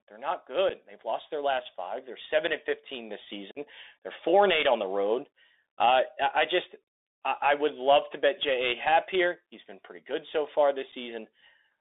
They're not good. They've lost their last five. They're seven and fifteen this season. They're four and eight on the road. Uh, I just I would love to bet J.A. Happ here. He's been pretty good so far this season.